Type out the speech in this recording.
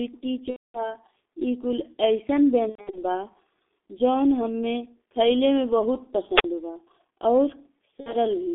लिट्टी ए कुल अइसन व्यंजन बा जौन हम्मे खाएल में बहुत पसंद बा और सरल भी